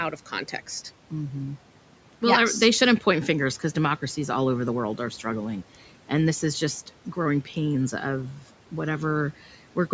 out of context. Mm-hmm. Well, yes. they shouldn't point fingers because democracies all over the world are struggling. And this is just growing pains of whatever we're